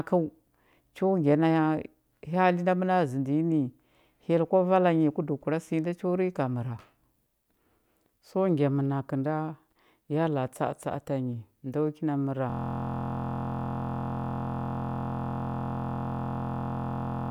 mənakəu cho ngya na hali nda məna zəndə yi ni hyell kwa vala nyi ku dəhəkura sə yi da cho rika məra so ngya mənakə nda ya la a tsa atsa a tanyi ndo kina məra